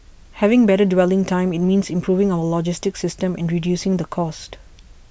having better dwelling time it means improving our logistic system and reducing the cost